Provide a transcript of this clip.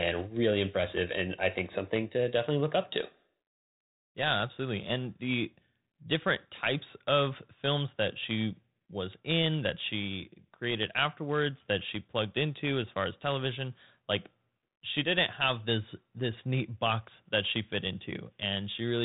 and really impressive. And I think something to definitely look up to. Yeah, absolutely. And the different types of films that she was in, that she created afterwards, that she plugged into as far as television, like she didn't have this this neat box that she fit into and she really